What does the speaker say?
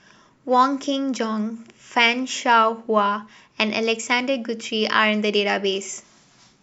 Wong Kin Jong Fan Shao Hua and Alexander Guthrie are in the database